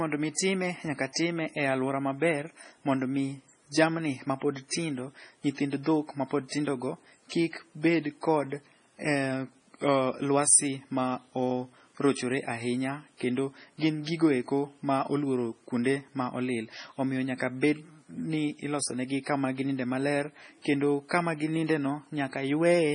mondo mi itime nyak time e alwora maber mondo mi jamni mapod tindo nyithind dhok mapod tindogo kik bed kod lwasi ma orochore ahinya kendo gin gigoeko ma oluoro kuonde ma olil, omiyo nyaka bedni ilosonegi kama gininde maler kendo kama ginindeno nyaka yweye